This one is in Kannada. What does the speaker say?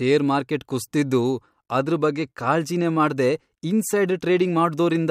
ಷೇರ್ ಮಾರ್ಕೆಟ್ ಕುಸ್ದಿದ್ದು ಅದ್ರ್ ಬಗ್ಗೆ ಕಾಳ್ಜಿನೇ ಮಾಡ್ದೇ ಇನ್ಸೈಡ್ ಟ್ರೇಡಿಂಗ್ ಮಾಡ್ದೋರಿಂದ